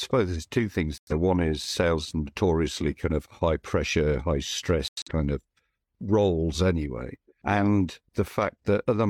suppose there's two things One is sales notoriously kind of high pressure, high stress kind of roles anyway. And the fact that other